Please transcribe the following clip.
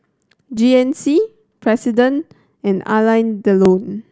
G N C President and Alain Delon